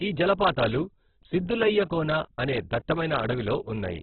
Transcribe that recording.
ఈ జలపాతాలు సిద్దులయ్య కోన అనే దట్టమైన అడవిలో ఉన్నాయి.